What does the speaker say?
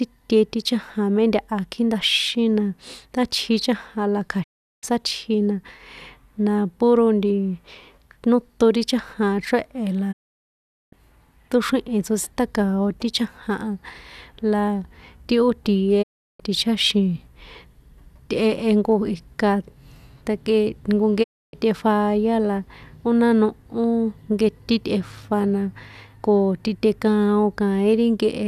síte ti chájan mé ntaha kjíndaxin la sátji chájan la sátji na, na puro nti̱ nóṭon ri chájan a chréhe̱ la, ṭóxríhi̱n tsosíṭákao̱ ti chájan a, la ti ó tie ticháxi̱n, tꞌehe jnko ika a̱kꞌe jnko nkehe a̱fayá la ó ná nohó nketín tꞌefa na, ko ti titekaon kaín ri nkehe